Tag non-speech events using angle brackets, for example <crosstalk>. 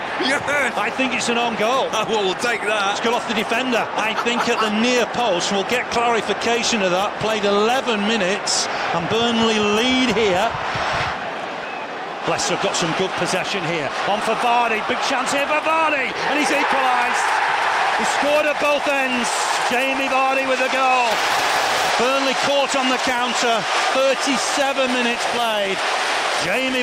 Yes! I think it's an own goal. <laughs> well, we'll take that. It's got off the defender. I think at the near post. We'll get clarification of that. Played 11 minutes and Burnley lead Leicester have got some good possession here. On for Vardy, big chance here for Vardy, and he's equalised. He scored at both ends. Jamie Vardy with the goal. Burnley caught on the counter. 37 minutes played. Jamie